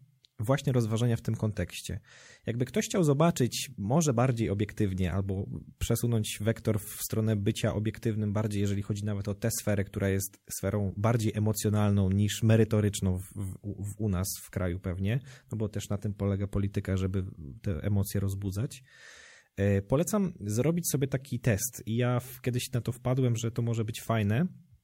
właśnie rozważania w tym kontekście. Jakby ktoś chciał zobaczyć może bardziej obiektywnie, albo przesunąć wektor w stronę bycia obiektywnym bardziej, jeżeli chodzi nawet o tę sferę, która jest sferą bardziej emocjonalną niż merytoryczną w, w, u nas w kraju pewnie, no bo też na tym polega polityka, żeby te emocje rozbudzać. E, polecam zrobić sobie taki test. I ja kiedyś na to wpadłem, że to może być fajne.